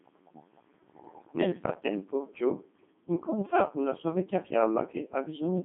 Nel frattempo Joe, incontra una sua vecchia fiamma che ha bisogno